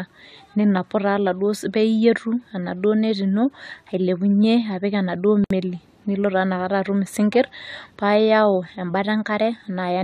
Ninapu taa laduo, paaiyetu enaduo neti ino ailepunye apik enaduo meli nilo taanakata atum sinkirr paaiyau embata enkare anaaiya